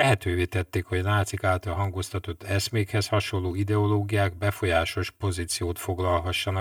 lehetővé tették, hogy a nácik által hangoztatott eszmékhez hasonló ideológiák befolyásos pozíciót foglalhassanak